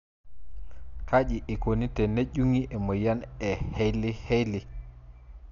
Kaji eikoni tenejungi emoyian e Hailey Hailey?